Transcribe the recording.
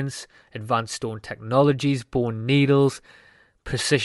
advanced stone technologies, bone needles, precision